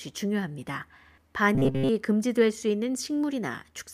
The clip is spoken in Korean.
중요합니다. 반입이 금지될 수 있는 식물이나